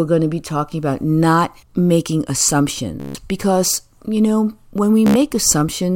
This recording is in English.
going to be talking about not making assumptions because, you know, when we make assumptions,